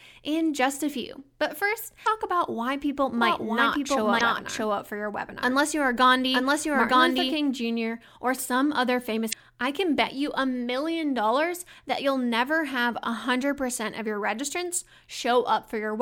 in just a few. But first, talk about why people might not show up webinar. Unless you are Gandhi, Martin Luther King Jr., or some other famous I can bet you a million dollars that you'll never have 100% of your registrants show up for your